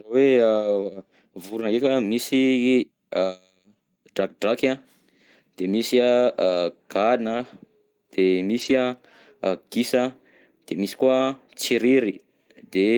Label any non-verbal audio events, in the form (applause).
hoe a, (hesitation) vorogna ndreka misy (hesitation) an drakidraky an, de misy an (hesitation) gana an, de misy an a gisa an, de misy koa tsiriry, de